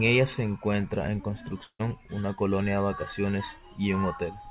ella se encuentra en construcción una colonia de vacaciones y un hotel.